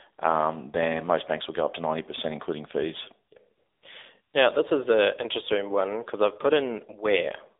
um, then most banks will go up to 90%, including fees. Yep. Now, this is an interesting one because I've put in where.